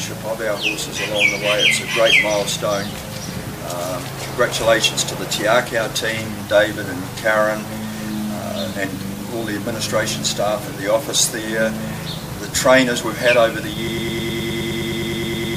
ownership of our horses along the way. It's a great milestone. Um, congratulations to the Te Akau team, David and Karen, uh, and all the administration staff in the office there, the trainers we've had over the years,